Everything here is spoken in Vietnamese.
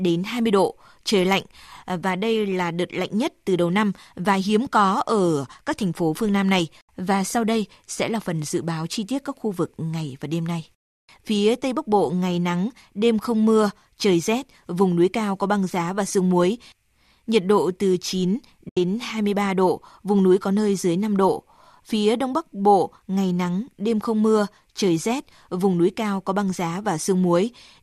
đến 20 độ, trời lạnh à, và đây là đợt lạnh nhất từ đầu năm và hiếm có ở các thành phố phương Nam này. Và sau đây sẽ là phần dự báo chi tiết các khu vực ngày và đêm nay. Phía Tây Bắc Bộ ngày nắng, đêm không mưa, trời rét, vùng núi cao có băng giá và sương muối. Nhiệt độ từ 9 đến 23 độ, vùng núi có nơi dưới 5 độ Phía Đông Bắc Bộ, ngày nắng, đêm không mưa, trời rét, vùng núi cao có băng giá và sương muối,